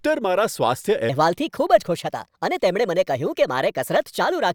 મારા સ્વાસ્થ્ય અહેવાલથી ખૂબ જ ખુશ હતા અને તેમણે મને કહ્યું કે મારે કસરત ચાલુ